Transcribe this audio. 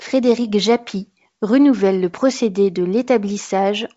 Frédéric Japy renouvelle le procédé de l'établissage en